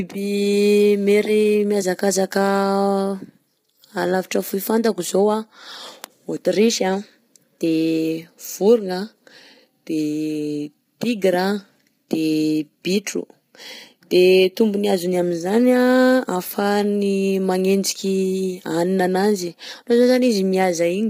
biby miery mihazakazaka alavitra fohy fantako zao anh: autruche anh, de vorogna anh, de tigre anh, de bitro. _x000D_ De tombony azony amin'zany anh ahafahany magnenjiky hanina ananzy, zany izy mihaza igny